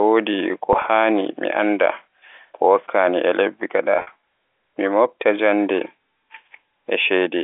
wodi ko haani mi annda ko wakkani e lebbi gada, mi mobta jannde, e ceede.